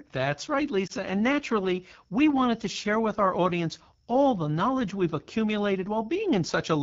That's right, Lisa. And naturally, we wanted to share with our audience all the knowledge we've accumulated while being in such a